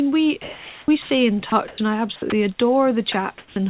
mean we we stay in touch, and I absolutely adore the chaps, and